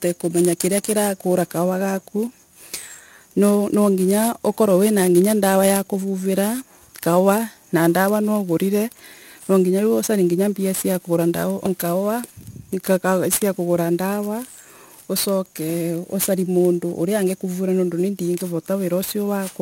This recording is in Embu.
kumenya kiria kirakura kava gaku no nwanginya ukorwe winanginya dawa ya kuvuvira kava na dawa nwaugurire. nwanginya riu warie mbia sia kugura dawa kava ik sia kugura dawa usoke usarie mundu uria ungikuvuvira nundu ni ndigivota wira usio wa